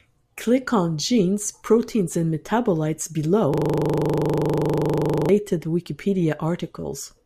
Click on genes, proteins and metabolites below related Wikipedia articles.